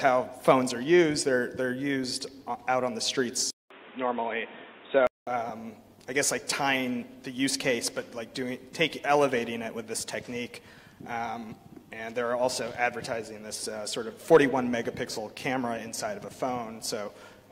how phones are used. They're, they're used out on the streets normally. So um, I guess like tying the use case, but like doing, take, elevating it with this technique. Um, and they're also advertising this uh, sort of 41 megapixel camera inside of a phone. So